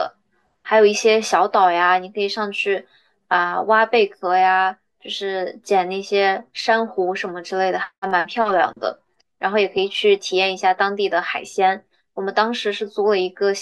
的，还有一些小岛呀，你可以上去啊，挖贝壳呀，就是捡那些珊瑚什么之类的，还蛮漂亮的。然后也可以去体验一下当地的海鲜。我们当时是租了一个